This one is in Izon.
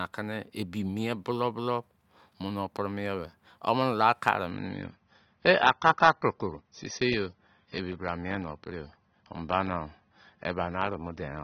akini ebi mien bulo-bụlọu munọ primo ye bẹ, womini la karị mimi yo. Eh! Akrakra krokro! Sisei yo. Ebi bra mien nọ prị yo! Mbana o. Eba narị mọ deingha